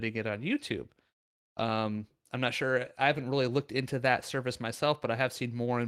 putting it on YouTube. Um, I'm not sure. I haven't really looked into that service myself, but I have seen more and